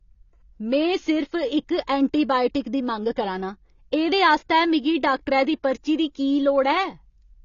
में सिर्फ इक एंटीबायोटिक दी मंग करा नां! एह्दे आस्तै मिगी डाक्टरै दी पर्ची दी की लोड़ ऐ?